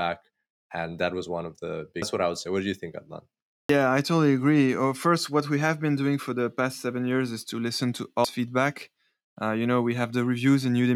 and that was one of the big That's what I would say. What do you think, Hadelin? Yeah, I totally agree. Or uh, first, what we have been doing for the past seven years is to listen to all feedback. Uh, you know, we have the reviews in